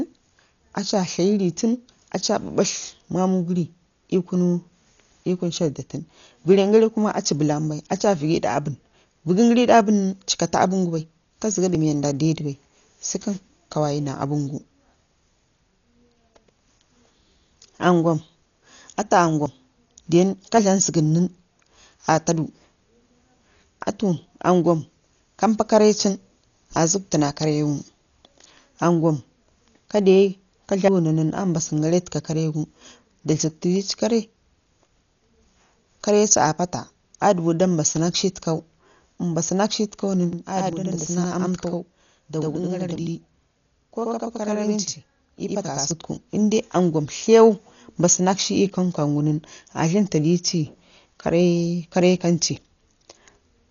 aci aa tlayi ii rii tuna aci aa babatl mamu gəri ii kunu ii kunu shɗ da funu. Vərrengərrən kuma aci bəlan bai aa vəgi ii da aabən, vəgəngəri ii ɗa aabən gun, ci ka faa aabən gu ɓai ka zəge bee wanda dedu bai sai kan ka wayu naa aabən gu. Angwan, aci angwon ka dlam zəgəm nən, aa taadu atu angwom kam pana karre cin aa zəgtana karregu, angwam ka de ka dlam runna nən aa mbasən gara ii fəkau karre gu da zəktu dici karre, karre ci aa paatan aa dəmu dan mbasu nakshi ii təkau da mbasu nakshi təkau nan aa dəmu da shi naa aamgu təkau dan da wuɗin gara da wuɗi ko ka paa karrarən ci ii paata ka sutuku inde angwam tləw mbasunakshi ii kunu kamgu nən aa dləmfadici karre karre kanci.